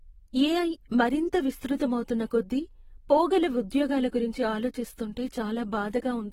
AI మరింత విస్తృతమవుతున్న కొద్దీ, పోగల ఉద్యోగాల గురించి ఆలోచిస్తుంటే చాలా బాధగా